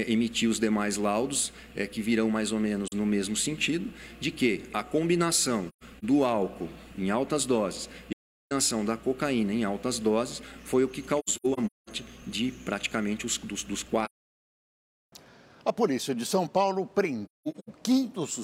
emitir os demais laudos, é, que virão mais ou menos no mesmo sentido, de que a combinação do álcool em altas doses e combinação da cocaína em altas doses foi o que causou a morte de praticamente os, dos, dos quatro. A polícia de São Paulo prendeu o quinto